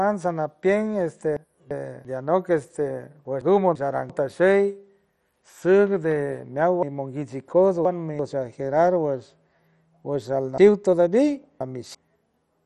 sa ma pient este y anock este woshara ngu montashuy sur de meowan mi monguich ikoots wusha jerar wushal na mi si uta di wiy